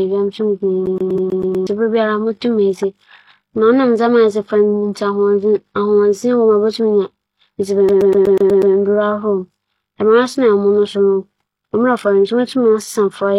yamu ntsi mobotum edzi emo no anapa